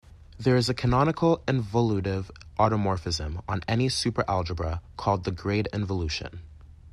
There is a canonical involutive automorphism on any superalgebra called the grade involution.